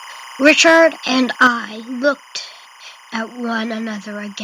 Richard and I looked at one another again.